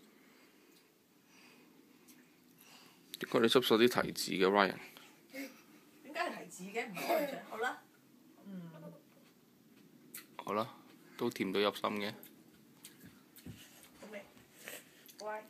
點解你執咗啲提子嘅 Ryan？點解係提子嘅唔係 好啦。嗯。好啦，都甜到入心嘅。